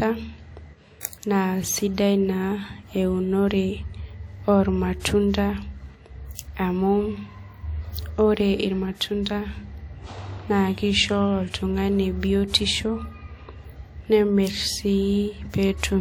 naa sidai naa eunore ormatunta naa keisho oltung'ani biotisho neret sii peetum